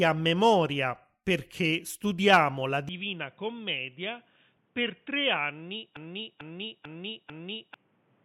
a memoria perché studiamo la Divina Commedia per tre anni